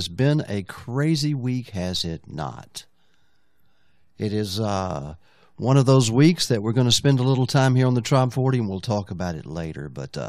been a crazy week, has it not? It is uh, one of those weeks that we're going to spend a little time here on the Top 40 and we'll talk about it later. But uh,